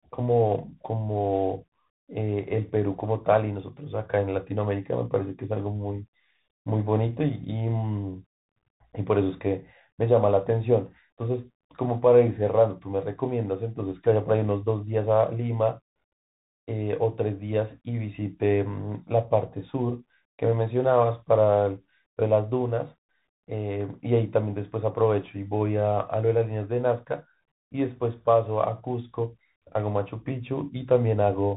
como, como eh, el Perú como tal y nosotros acá en Latinoamérica me parece que es algo muy, muy bonito y, y, mm, y por eso es que me llama la atención. Entonces, como para ir cerrando, tú me recomiendas entonces que vaya por ahí unos dos días a Lima eh, o tres días y visité mm, la parte sur que me mencionabas para el- lo de las dunas. eh, y ahí también después aprovecho y voy a, a lo de las líneas de Nazca y después paso a Cusco, hago Machu Picchu y también hago